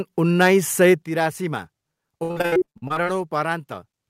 उन्नाइस सय तिरासीमा उनलाई मरणोपरान्त